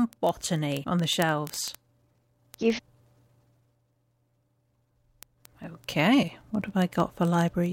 on botany on the shelves? You've. Okay, what have I got for library